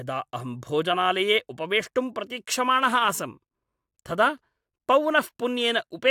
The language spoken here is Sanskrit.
यदा अहं भोजनालये उपवेष्टुं प्रतीक्षमाणः आसम् तदा पौनःपुन्येन